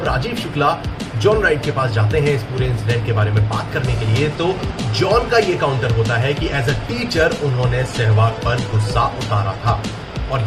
Rajiv Shukla John Wright के पास जाते हैं इस पूरे इंसिडेंट के बारे में बात करने के लिए तो जॉन का ये काउंटर होता है कि एज अ टीचर उन्होंने सहवाग पर गुस्सा उतारा था और